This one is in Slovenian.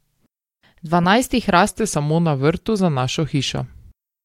Dvanajst jih raste samo na vrtu za našo hišo.